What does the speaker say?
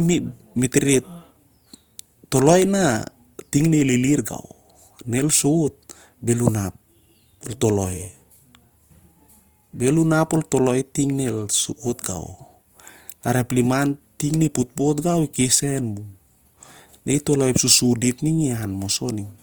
me't el toloi na ting na i lilir gau ma na el souwo't be'l unap ol toloi ting na i souwo't lau garep liman ting nai souwo't gau ipo'tpo't sai an mung, na